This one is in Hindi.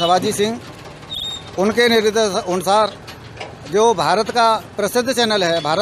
सवाजी सिंह उनके निर्देश अनुसार जो भारत का प्रसिद्ध चैनल है भारत